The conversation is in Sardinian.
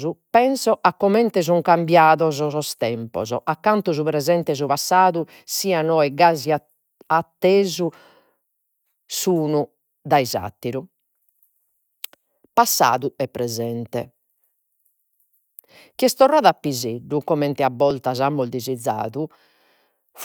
penso a comente sun cambiados sos tempos, a cantu su presente e su passadu sian oe attesu s’unu dai s’atteru, passadu e presente. Chie est torradu a piseddu comente a bortas amus disizadu,